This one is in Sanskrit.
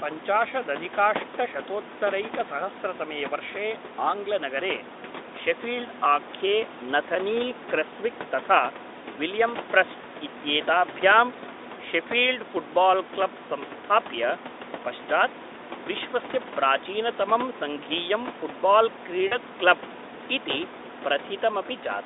सप्तपञ्चाशदधिकाष्टशतोत्तरैकसहस्रतमे वर्षे आङ्ग्लनगरे शेफील्ड्आख्ये नथनील् क्रेस्विक् तथा विलियम् प्रेस्ट् इत्येताभ्यां शेफील्ड् फुट्बाल् क्लब् संस्थाप्य, पश्चात् विश्वस्य प्राचीनतमं सङ्घीयं फुट्बाल् क्रीडत् क्लब् इति प्रथितमपि जातम्।